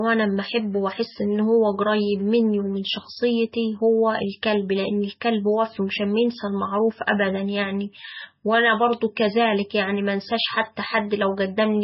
أما أحبه وأحس إن هوه قريب مني ومن شخصيتي هوه الكلب لأن الكلب وفي ومش أما ينسا المعروف أبدا يعني، وأنا برضه كذلك يعني منساش حتى حد لو قدملي